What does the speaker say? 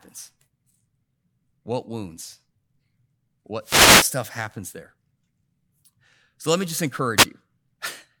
happens? What wounds? What, what stuff happens there? So let me just encourage you.